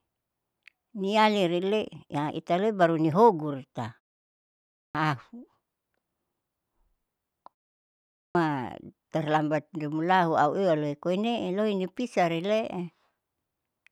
nialirile haiitaloi baru ini hogor ita haahu auma terlambat gemulahu auewa loi koinee loi nipisarile.